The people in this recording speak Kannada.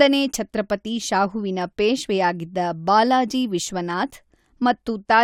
ಒಂದನೇ ಛತ್ರಪತಿ ಶಾಹುವಿನ ಪೇಶ್ವೆಯಾಗಿದ್ದ ಬಾಲಾಜಿ ವಿಶ್ವನಾಥ್ ಮತ್ತು